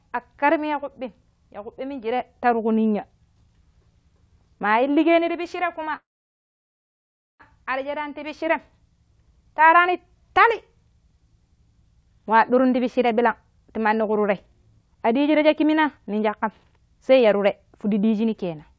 a kermi ya kuɓim. Ya kuɓi minjire ta tuku ninya. Ma ilieeni ti pishire kuma har shiram ti pishrem. Ta warani tali inwa ɗurum ti pishire ɓilan ti mani ya tuurei a diji ti shakki minam ni shakkam sai ya tuure pidijini ƙenan.